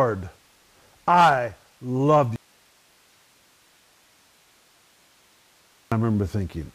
Lord, I love I remember thinking,